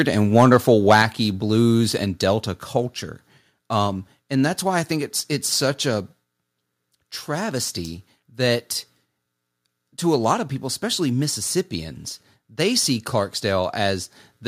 and wonderful, wacky blues and Delta culture. Um, and that's why I think it's it's such a travesty that to a lot of people, especially Mississippians, they see Clarksdale as the